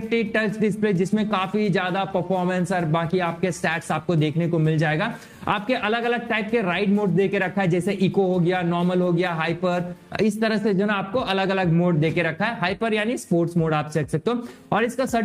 TFT touch display जिसमें काफी ज्यादा परफॉर्मेंस और बाकी आपके स्टैट्स आपको देखने को मिल जाएगा आपके अलग अलग टाइप के राइड मोड देके रखा है जैसे इको हो गया नॉर्मल हो गया हाइपर इस तरह से जो ना आपको अलग अलग मोड देके रखा है हाइपर यानी स्पोर्ट्स मोड आप देख सकते हो और इसका